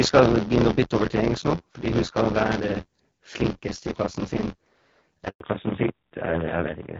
vi skal begynne å bytte over til engelsk nå, fordi hun skal være flinkest i klassen sin, eller klassen sitt, eller jeg vet ikke,